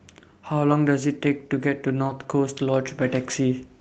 How Long Does IT Take to get to North Coast Lodge By Taxi